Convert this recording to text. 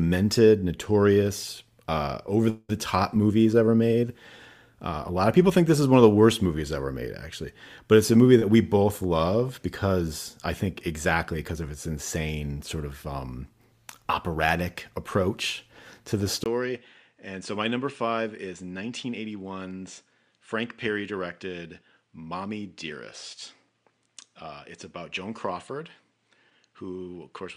demented, notorious, uh, over the top movies ever made. Uh, a lot of people think this is one of the worst movies ever made, actually. But it's a movie that we both love because I think exactly because of its insane sort of um, operatic approach to the story. And so my number five is 1981's Frank Perry directed Mommy Dearest. Uh, it's about Joan Crawford, who, of course,